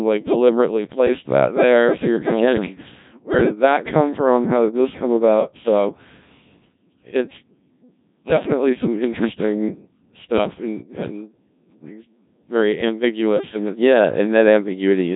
like deliberately placed that there. So you're kind of yeah. like, where did that come from? How did this come about? So it's definitely some interesting stuff and and like very ambiguous and it's yeah and that ambiguity